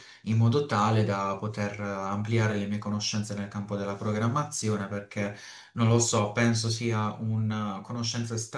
in modo tale da poter eh, ampliare le mie conoscenze nel campo della programmazione perché non lo so, penso sia una conoscenza